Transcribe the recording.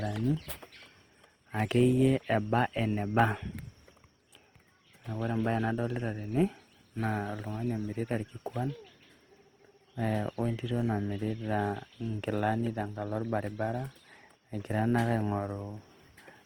akeyie eba eneba. Neeku ore ebae nadolita tene, naa oltung'ani omirita irkikuan, wentito namirita inkilani tenkalo orbaribara, egira nake aing'oru